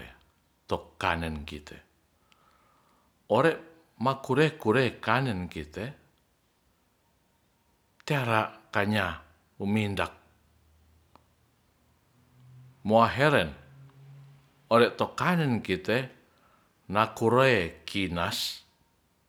le mto kanen kite ore makure kure kanen kite tera tanya humindak muaheren ore to kanen kite na kure kinas